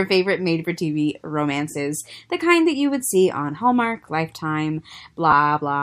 favorite made for TV romances, the kind that you would see on Hallmark, Lifetime, blah, blah,